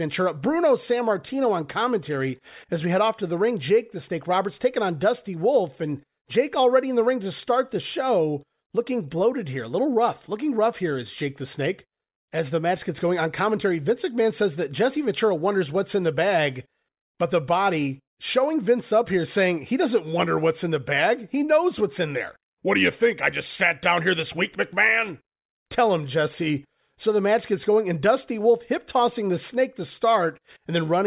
Ventura, Bruno Sammartino on commentary. As we head off to the ring, Jake the Snake Roberts taking on Dusty Wolfe, and Jake already in the ring to start the show, looking bloated here, a little rough. Looking rough here is Jake the Snake. As the match gets going on commentary, Vince McMahon says that Jesse Ventura wonders what's in the bag, but the body showing Vince up here saying he doesn't wonder what's in the bag. He knows what's in there. What do you think? I just sat down here this week, McMahon. Tell him, Jesse. So the match gets going, and Dusty Wolfe hip tossing the snake to start, and then running